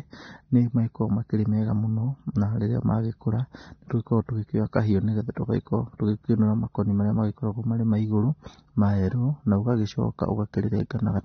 nĩmagĩkoragwo makĩrĩ mega mũno. Na rĩrĩa magĩkũra nĩtũgĩkoragwo tũgĩkĩoya kahiũ nĩ getha tũgagĩkorwo tũkĩũnũra makoni marĩa magĩkoragwo marĩ ma igũrũ ma yellow, na ũgagĩcoka ugagĩkĩrenga na